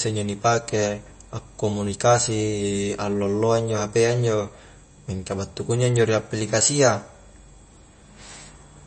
njo ni pake akkomunikasi, allo-alloa injo hp a injo mingka battu kunjo-njo ri aplikasia